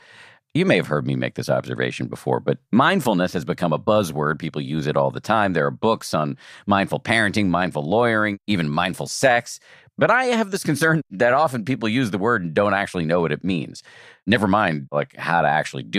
You may have heard me make this observation before, but mindfulness has become a buzzword. People use it all the time. There are books on mindful parenting, mindful lawyering, even mindful sex. But I have this concern that often people use the word and don't actually know what it means, never mind like how to actually do